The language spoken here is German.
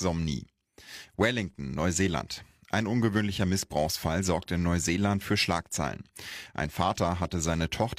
Sexsomnie. Wellington, Neuseeland. Ein ungewöhnlicher Missbrauchsfall sorgt in Neuseeland für Schlagzeilen. Ein Vater hatte seine Tochter